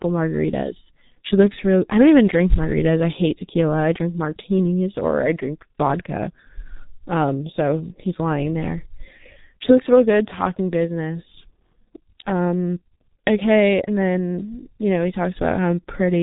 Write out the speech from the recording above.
margaritas. She looks real. I don't even drink margaritas. I hate tequila. I drink martinis or I drink vodka. Um, so he's lying there. She looks real good talking business. Um, okay, and then, you know, he talks about how I'm pretty.